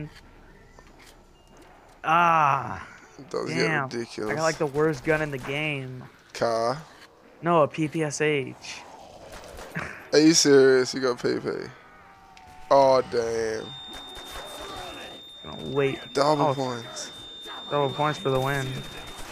Ah. Does damn. ridiculous. I got like the worst gun in the game. Car. No, a PPSH. Are you serious? You got pay pay. Oh damn. wait. Double oh. points. Double points for the win.